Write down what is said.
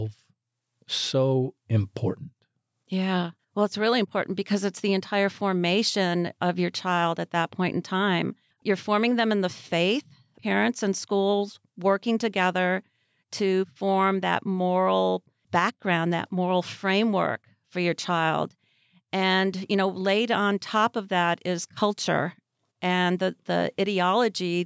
so important? Yeah, well, it's really important because it's the entire formation of your child at that point in time. You're forming them in the faith, parents and schools working together to form that moral background, that moral framework for your child. And, you know, laid on top of that is culture and the, the ideology